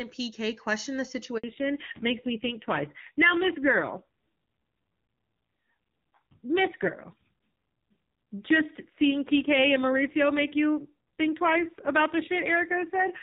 and PK question the situation makes me think twice. Now, Miss Girl, Miss Girl, just seeing PK and Mauricio make you think twice about the shit Erica said?